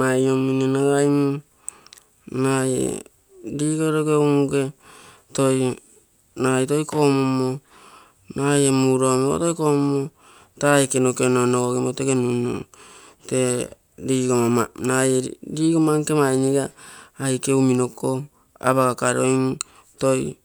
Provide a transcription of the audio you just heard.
iniomunne nagai mm ligoroge unge nagai toi kommunmo nagai ee muro omi ogo toi komummo taa aike noke ononogomigo tege nunnung. Nagai ee ligomma nko mainiga aike unimoko apagakaroi toi